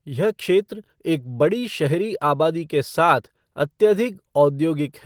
यह क्षेत्र एक बड़ी शहरी आबादी के साथ, अत्यधिक औद्योगिक